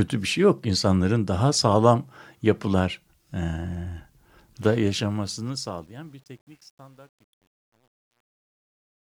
kötü bir şey yok. İnsanların daha sağlam yapılar e, da yaşamasını sağlayan bir teknik standart getiriyorsun. Ama bunu yaptığın zaman